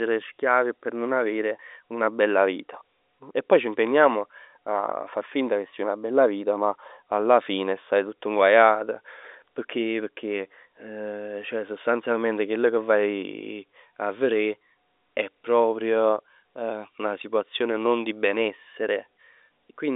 schiavi e per non avere una bella vita. E poi ci impegniamo a far finta che sia una bella vita, ma alla fine staj tutt nguajat. Pecchè? Pecchè ceh sostanzialmente chell che vaje a verè è proprio 'na situazione non di benessere. Quindi